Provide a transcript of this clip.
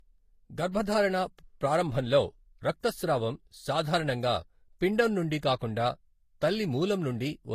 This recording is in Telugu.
గర్భధారణ ప్రారంభంలో రక్తస్రావం సాధారణంగా పిండం నుండి కాకుండా తల్లి మూలం నుండి